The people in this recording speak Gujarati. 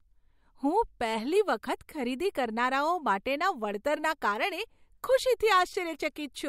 હું પહેલી વખત ખરીદી કરનારાઓ માટેના વળતરના કારણે ખુશીથી આશ્ચર્યચકિત